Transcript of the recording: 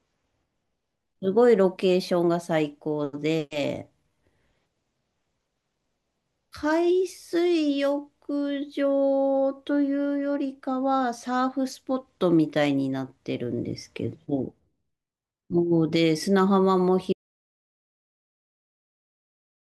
すごいロケーションが最高で、海水浴場というよりかは、サーフスポットみたいになってるんですけど、もうで、砂浜も広